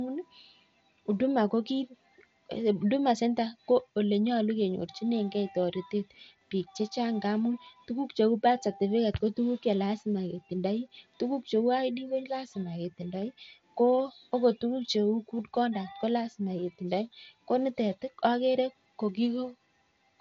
birthday certificate)